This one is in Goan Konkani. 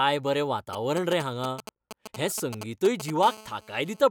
काय बरें वातावरण रे हांगां, हें संगीतय जिवाक थाकाय दिता